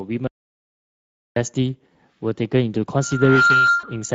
women's modesty were taken into considerations in